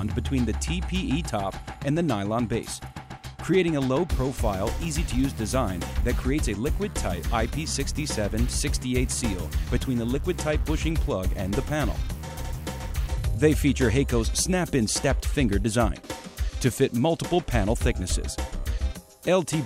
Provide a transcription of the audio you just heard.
between the TPE top and the nylon base, creating a low profile, easy to use design that creates a liquid tight IP67 68 seal between the liquid tight bushing plug and the panel. They feature Heyco's snap-in stepped finger design to fit multiple panel thicknesses.